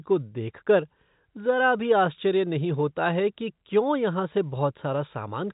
को देख कर ज़रा भी आश्चर्य नहीं होता है कि क्यों यहाँ से बहुत सारा सामान